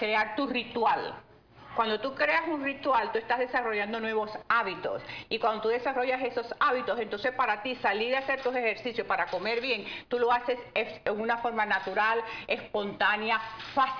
crear tu ritual. Cuando tú creas un ritual, tú estás desarrollando nuevos hábitos. Y cuando tú desarrollas esos hábitos, entonces para ti salir a hacer tus ejercicios, para comer bien, tú lo haces en una forma natural, espontánea, fácilmente.